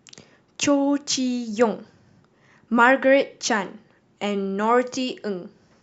Chow Chee Yong Margaret Chan and Norothy Ng